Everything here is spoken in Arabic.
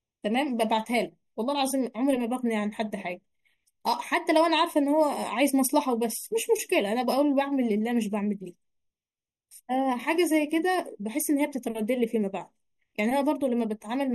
تمام ببعتها له والله العظيم عمري ما بغني عن حد حاجه اه حتى لو انا عارفه ان هو عايز مصلحه وبس مش مشكله انا بقول بعمل لله مش بعمل ليه آه، حاجة زي كده بحس إن هي بتتردد لي فيما بعد يعني أنا برضو لما بتعامل